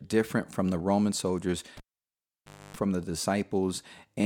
different from the Roman soldiers, from the disciples,